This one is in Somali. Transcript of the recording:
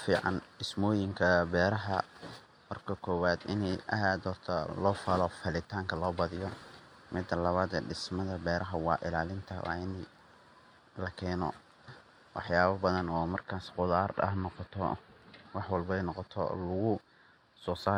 fiican diismoyinka beeraha markii kowaada ini ad lo faalo falitaanka lo badiiyo midaa laawada dismaaha beeraha waa iilaalinta waain lakeeno waaxayabao baadan markas oo qudaar hanoqoto waxa walbo ee noqoto lagu so saari